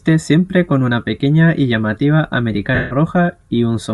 siempre con una pequeña y llamativa americana roja y un